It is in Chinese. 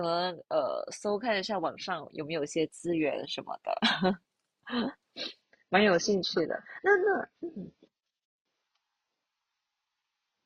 能呃搜看一下网上有没有一些资源什么的，蛮有兴趣的。那那